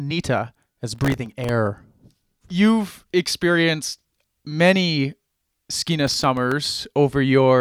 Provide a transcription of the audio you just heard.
Nita as breathing air. You've experienced many Skeena summers over your